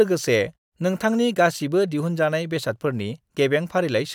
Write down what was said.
लोगोसे नोंथांनि गासिबो दिहुनजानाय बेसादफोरनि गेबें फारिलाइ